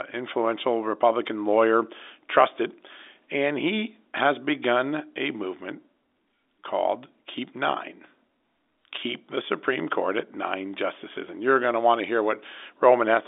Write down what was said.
influential Republican lawyer, trusted. And he has begun a movement called Keep Nine. Keep the Supreme Court at nine justices. And you're going to want to hear what Roman has